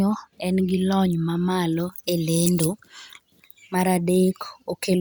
en gi lony mamalo e lendo. Maradek okelo